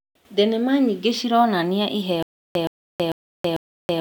Thenema nyingĩ cironania iheo